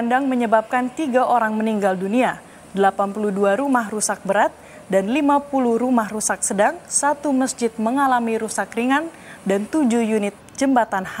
bandang menyebabkan tiga orang meninggal dunia, 82 rumah rusak berat, dan 50 rumah rusak sedang, satu masjid mengalami rusak ringan, dan 7 unit jembatan